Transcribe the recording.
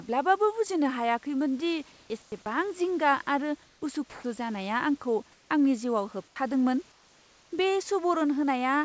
माब्लाबाबो बुजिनो हायाखैमोन दि इसेबां जिंगा आरो उसु खुथु जानाया आंखौ आंनि जिउआव होबथादोंमोन। बे सुबुरुन होनाया